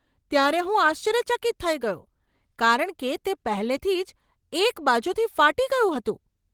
ત્યારે હું આશ્ચર્યચકિત થઈ ગયો કારણ કે તે પહેલેથી જ એક બાજુથી ફાટી ગયું હતું!